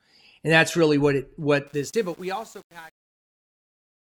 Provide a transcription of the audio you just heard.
And that's really what it what this did. But we also packed 10 years